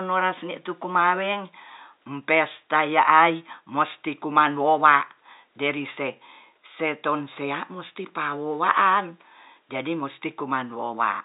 wonores ne tuku maweng pesta ya'ai mesti komandowa derise se tonsea musti paowa'an jadi musti komanboa